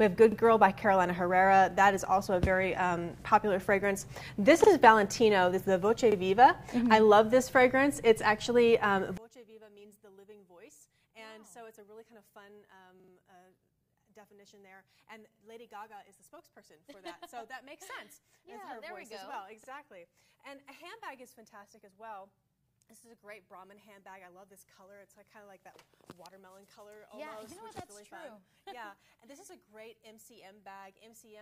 have Good Girl by Carolina Herrera. That is also a very um, popular fragrance. This is Valentino. This is the Voce Viva. Mm -hmm. I love this fragrance. It's actually um, Voce Viva means the living voice, and wow. so it's a really kind of fun. Um, uh, definition there. And Lady Gaga is the spokesperson for that, so that makes sense. yeah, there we go. as well, exactly. And a handbag is fantastic as well. This is a great Brahmin handbag. I love this color. It's like kind of like that watermelon color almost. Yeah, you know what? That's really true. yeah, and this is a great MCM bag. MCM is